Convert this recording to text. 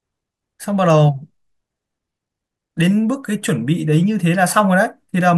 xong bắt đầu đến bước cái chuẩn bị đấy như thế là xong rồi đấy thì là